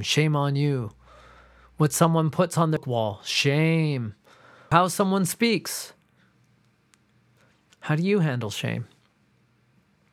shame on you. What someone puts on their wall, shame. how someone speaks. How do you handle shame?